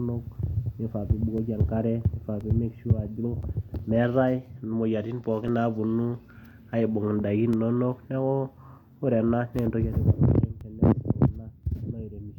inonok neifaa sii pee Ibukoki enk'are nimek sua ajo meetae imoyiaritin naaponu aajing' indaiki inonok neeku ore ena naa entoki etipat oleng' too iltung'anak loiremisho.